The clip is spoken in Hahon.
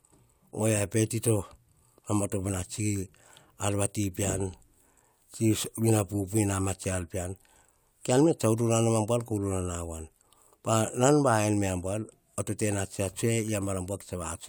O yia pe ti to mama topo na ma matsi ar vati pean, pupui na ma tsi ar vati pean, ean me tsa ururuana nom abuar, ko ururuana em awan, pa nan vaen me a buar, to tena a tsoe, ean varam buak tsa vatsoe